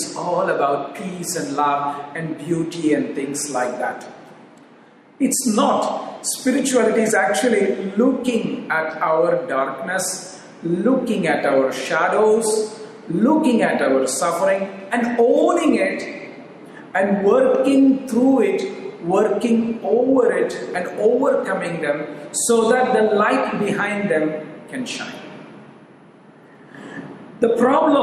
is all about peace and love and beauty and things like that. It's not. Spirituality is actually looking at our darkness, looking at our shadows, looking at our suffering and owning it and working through it, working over it and overcoming them so that the light behind them can shine. The problem